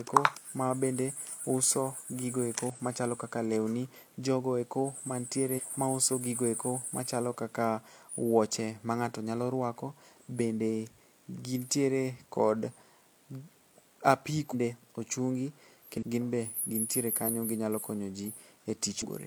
mabende uso gigoeko machalo kaka lewni, jogoeko mantiere mauso gigoeko machalo kaka wuoche ma ng'ato nyalo rwako, bende gintiere kod apiko bende ochungi gin be gintiere kanyo ginyalo konyo ji e tich opogore.